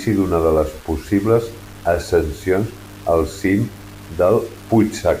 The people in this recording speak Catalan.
d'una de les possibles ascensions al cim del Puigsacalm.